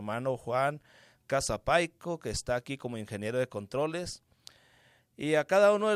hermano Juan Casapaico, que está aquí como ingeniero de controles y a cada uno de